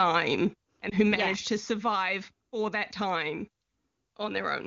time and who managed to survive for that time on their own.